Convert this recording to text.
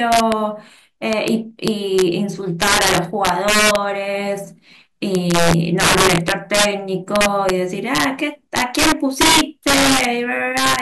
Pero eh, y, y insultar a los jugadores y no, al director técnico y decir ah, ¿qué, a quién pusiste? Y, bla, bla, bla,